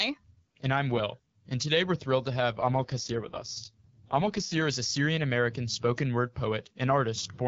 And I'm Will. And today we're thrilled to have Amal Kassir with us. Amal Kassir is a Syrian American spoken word poet and artist born